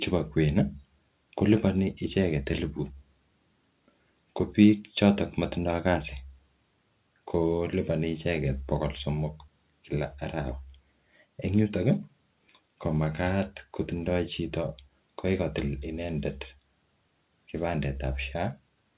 chebo kwen, kolipani icheket eleput. Ko biik chotok matindoi kasi, kolipani icheket bogol somok kila arawa. Eng yutok, ko makat kotindoi chito kokikotil inendet kipandet ap SHA,